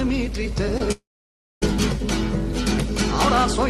mi tristeza. Ahora soy